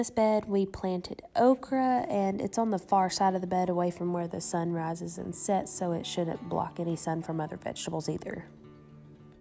this bed, we planted okra, and it's on the far side of the bed away from where the sun rises and sets, so it shouldn't block any sun from other vegetables either.